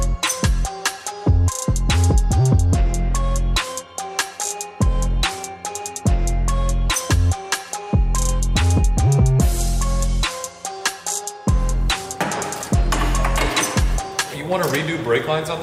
brake lines on